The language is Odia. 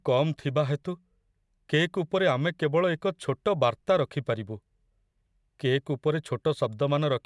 କମ୍ ଥିବା ହେତୁ, କେକ୍ ଉପରେ ଆମେ କେବଳ ଏକ ଛୋଟ ବାର୍ତ୍ତା ରଖି ପାରିବୁ। କେକ୍ ଉପରେ ଛୋଟ ଶବ୍ଦମାନ